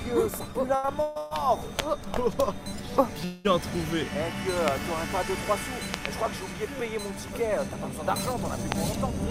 vieux Ça pue la mort Bien trouvé Eh que, t'aurais pas deux, trois sous Je crois que j'ai oublié de payer mon ticket. T'as pas besoin d'argent, t'en as plus pour longtemps.